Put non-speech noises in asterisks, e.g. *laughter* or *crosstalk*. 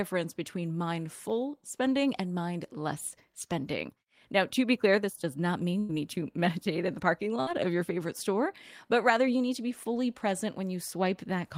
difference between mindful spending and mindless spending. Now, to be clear, this does not mean you need to *laughs* meditate in the parking lot of your favorite store, but rather you need to be fully present when you swipe that